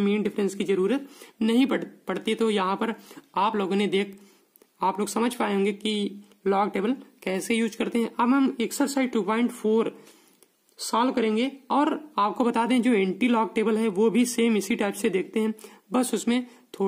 main difference की जरूरत नहीं पड़, पड़ती तो यहाँ पर आप लोगों ने देख आप लोग समझ पाए होंगे कि लॉग टेबल कैसे यूज करते हैं अब हम exercise two point four solve करेंगे और आपको बता दें जो एंटी लॉग टेबल है वो भी सेम इसी टाइप से देखते हैं बस उसमें